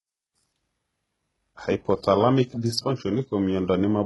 Hypothalamic dysfunction ko myondo ne